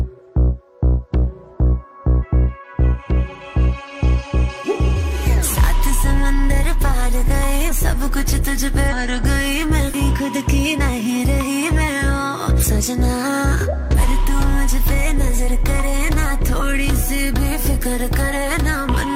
नजर करे ना थोड़ी सी भी फिक्र करे ना मन्नत